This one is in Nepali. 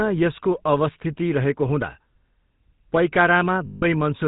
यसको अवस्थिति रहेको हुँदा पइकारामा दुवै